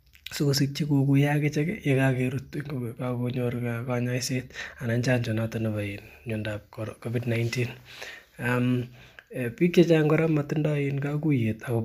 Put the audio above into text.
sikosikchi kokuyo akichek yekakerut kokakonyor kanyaishet anan chanjo noto bo miondoab covid-19 piik chechang kora komatindoi kakuiyet akobo